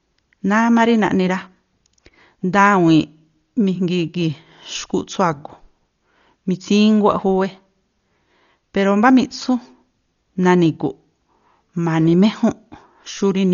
Náá má rí naꞌni rá, ndawi̱inꞌ mijngii gii̱ xkúꞌ tsú a̱gu̱, mitsínguáꞌ júwé, pero mbá miꞌtsú nani̱gu̱ꞌ ma̱ni̱méjúnꞌ xú rí